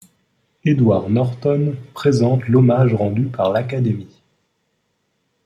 Edward Norton présente l'hommage rendue par l'Académie.